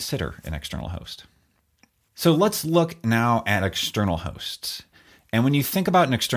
consider an external host. So let's look now at external hosts. And when you think about an external